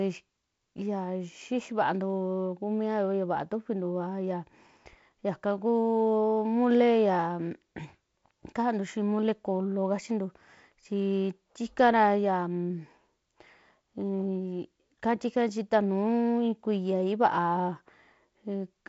xi- yaa xixivantu kuu mia yoo ya vaa tuvintuu vaa ya yaka kuuo mole yaa kantuu xii molee kolo kachintu, chi tikara ya un ika tika chi nuu i'i kuiyai vaa